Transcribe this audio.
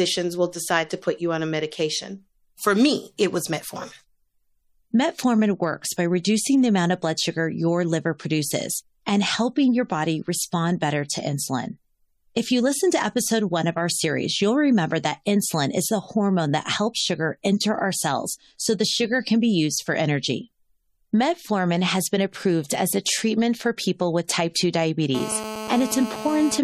physicians will decide to put you on a medication. For me, it was metformin. Metformin works by reducing the amount of blood sugar your liver produces, and helping your body respond better to insulin. If you listen to episode one of our series, you'll remember that insulin is the hormone that helps sugar enter our cells so the sugar can be used for energy. Metformin has been approved as a treatment for people with type 2 diabetes. And it's important to